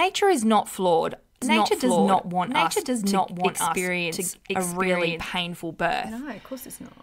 nature is not flawed. Nature does not want us to experience a really painful birth. No, of course it's not.